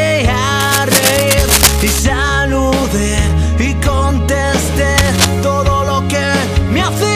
haría reír y